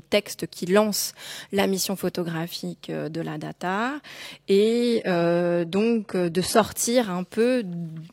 textes qui lancent la mission photographique euh, de la data. Et euh, donc, de sortir un peu